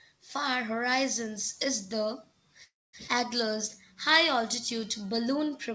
Far Horizons is the Adler's high-altitude balloon